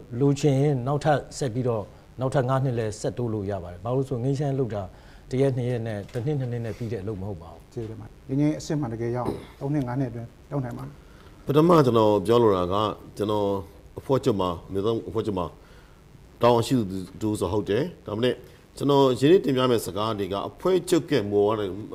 လှုပ်ခြင်းနောက်ထပ်ဆက်ပြီးတော့နောက်ထပ်၅နှစ်လဲဆက်တိုးလို့ရပါတယ်ဘာလို့ဆိုငင်းချမ်းလှုပ်တာတရက်နှစ်ရက်နဲ့တစ်နှစ်နှစ်နှစ်နဲ့ပြီးတဲ့အလုပ်မဟုတ်ပါဘူးကျေးဇူးတင်ပါတယ်ငင်းအစ်စ်မှတကယ်ရအောင်၃နှစ်၅နှစ်အတွင်းလုပ်နိုင်ပါပထမကျွန်တော်ပြောလိုတာကကျွန်တော်အဖွဲ့ချုပ်မှာမြို့သားအဖွဲ့ချုပ်မှာတောင်းအရှိသူဆိုဟုတ်တယ်ဒါပေမဲ့ကျွန်တော်ရင်းနှီးတင်ပြမယ့်စကားတွေကအဖွဲချုပ်ကဲ့မော်ရတဲ့မ